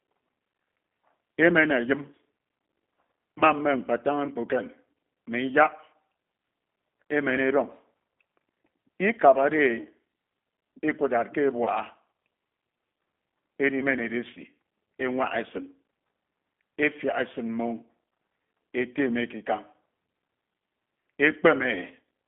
eman eyim ma mme mkpatan̄s mkpo eken ma iyak emin eciọn̄, kabade e ekud dad ke ebusha edimen edesi enwa iba esim efiak esin mmọn̄ etem e ke ikan, ekpeme